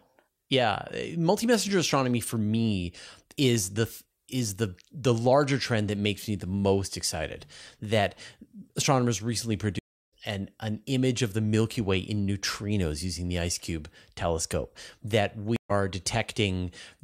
yeah, multi messenger astronomy for me is the is the the larger trend that makes me the most excited. That astronomers recently produced an an image of the Milky Way in neutrinos using the IceCube telescope. That we are detecting